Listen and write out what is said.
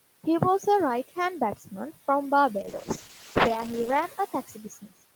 He was a right-hand batsman from Barbados, where he ran a taxi business.